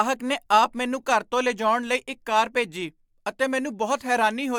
ਗ੍ਰਾਹਕ ਨੇ ਆਪ ਮੈਨੂੰ ਘਰ ਤੋਂ ਲਿਜਾਉਣ ਲਈ ਇੱਕ ਕਾਰ ਭੇਜੀ ਅਤੇ ਮੈਨੂੰ ਬਹੁਤ ਹੈਰਾਨੀ